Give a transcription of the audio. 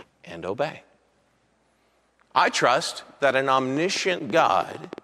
and obey. I trust that an omniscient God